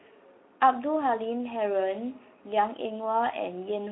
Abdul Halim Haron Liang Eng Hwa and Yan Hui